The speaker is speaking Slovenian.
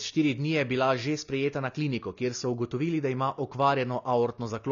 štiri dni je bila že sprejeta na kliniko, kjer so ugotovili, da ima okvarjeno aortno